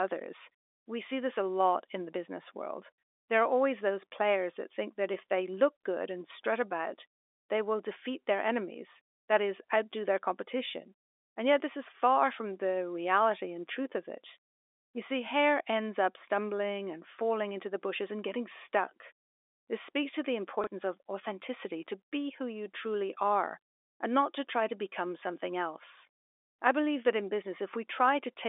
others. We see this a lot in the business world. There are always those players that think that if they look good and strut about, they will defeat their enemies, that is, outdo their competition. And yet, this is far from the reality and truth of it. You see, Hare ends up stumbling and falling into the bushes and getting stuck. This speaks to the importance of authenticity, to be who you truly are, and not to try to become something else. I believe that in business, if we try to take